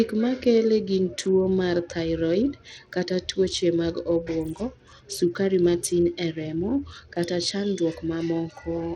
Gik ma kele gin tuwo mar thyroid kata tuoche mag obwongo, sukari matin e remo kata chandruok mamoko